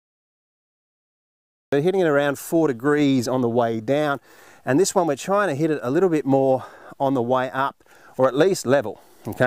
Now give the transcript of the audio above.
We're hitting it around four degrees on the way down. And this one, we're trying to hit it a little bit more on the way up, or at least level. Okay,